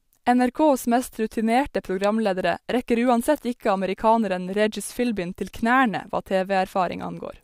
NRKs mest rutinerte programledere rekker uansett ikke amerikaneren Regis Philbin til knærne hva TV-erfaring angår.